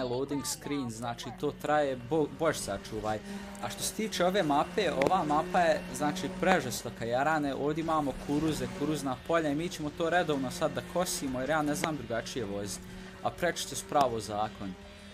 loading screen, znači to traje, bo, bož sačuvaj. A što se tiče ove mape, ova mapa je znači prežestoka jarane, ovdje imamo kuruze, kuruzna polja i mi ćemo to redovno sad da kosimo jer ja ne znam drugačije voziti. A preći se spravo zakon.